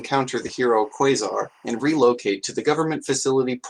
encounter the hero Quasar, and relocate to the government facility